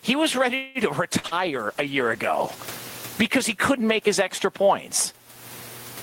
He was ready to retire a year ago because he couldn't make his extra points.